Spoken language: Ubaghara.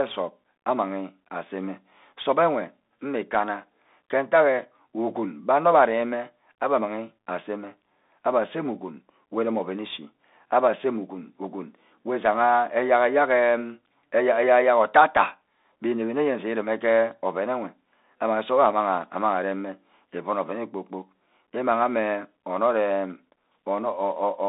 nsup amangi aseme. nsup ewe mme kanna ke ntack enh ugune gba onor mme arem-mime abah amanghi asene abe asene ugune wor erem oven íshí. abba seme ugune. wor ígaha ayerk eh ayerk ayerk ota-ta wor îremi-nne yene ke oven nwe amang suga amang areme even oven wor kpor-kpork. imag mme ke